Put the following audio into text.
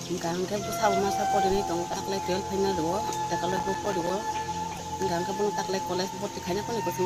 আমি সাবো মাসা পড়ে দো তাকলে টুয়েলভ ফাইনাল দো দেখালে পড়ব আমি বলো তাকলে কলেজ ভর্তি খাই